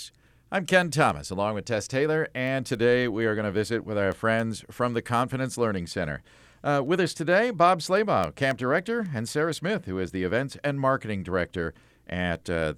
I'm Ken Thomas along with Tess Taylor, and today we are going to visit with our friends from the Confidence Learning Center. Uh, with us today, Bob Slaybaugh, Camp Director, and Sarah Smith, who is the Events and Marketing Director at uh,